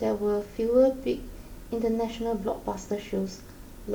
there were fewer big international blockbuster shows like